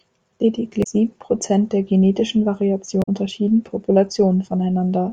Lediglich sieben Prozent der genetischen Variation unterschieden Populationen voneinander,